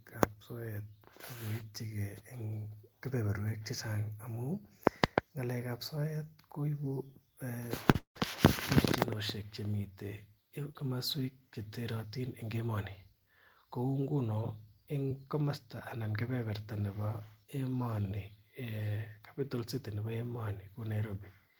ab soet ak koipchigee en kebeberwek chechang amun ng'alek ab soet koibu terchinosiek chemiten en komoswek cheterotin en emoni kou nguno en komosta anan kebeberta nebo emoni capital city nebo emoni ko Nairobi